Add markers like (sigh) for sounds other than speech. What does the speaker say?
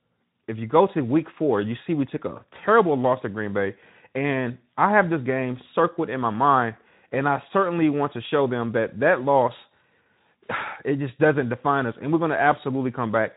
if you go to Week Four, you see we took a terrible loss to Green Bay. And I have this game circled in my mind, and I certainly want to show them that that loss, (sighs) it just doesn't define us. And we're going to absolutely come back